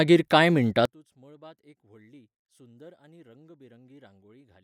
मागीर कांय मिनटांतूच मळबांत एक व्हडली, सुंदर आनी रंगबेरंगी रांगोळी घाली.